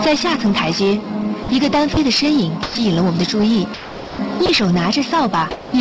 在下层台阶，一个单飞的身影吸引了我们的注意，一手拿着扫把，一